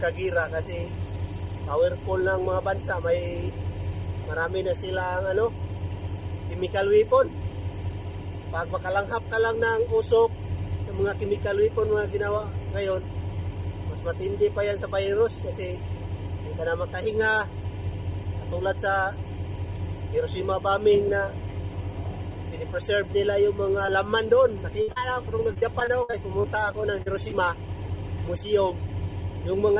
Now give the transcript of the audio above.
magkagira kasi powerful ng mga bansa may marami na silang ano chemical weapon pag makalanghap ka lang ng usok ng mga chemical weapon mga ginawa ngayon mas matindi pa yan sa virus kasi hindi ka na makahinga katulad sa Hiroshima bombing na pinipreserve nila yung mga laman doon nakita na ako nung nag-Japan ako kay pumunta ako ng Hiroshima Museum yung mga